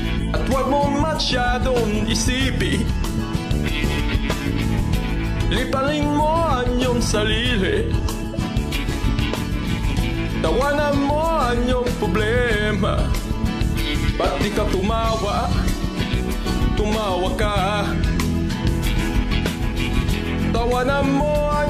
At huwag mong masyadong isipin Lipalin mo ang iyong sarili Tawanan mo ang iyong problema Ba't di ka tumawa? Tumawa ka Tawanan mo ang